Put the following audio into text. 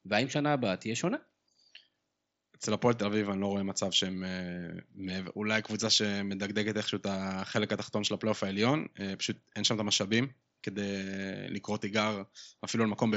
והאם שנה הבאה תהיה שונה? אצל הפועל תל אביב אני לא רואה מצב שהם אולי קבוצה שמדגדגת איכשהו את החלק התחתון של הפלייאוף העליון, פשוט אין שם את המשאבים כדי לקרוא תיגר אפילו על מקום